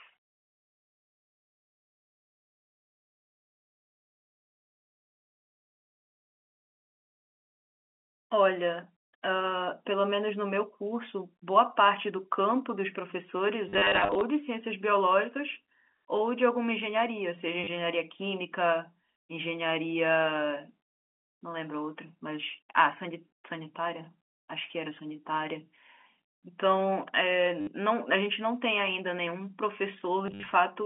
Olha, ah, pelo menos no meu curso, boa parte do campo dos professores era ou de ciências biológicas ou de alguma engenharia, seja engenharia química, engenharia, não lembro outra, mas ah, sani- sanitária, acho que era sanitária. Então, é, não, a gente não tem ainda nenhum professor de fato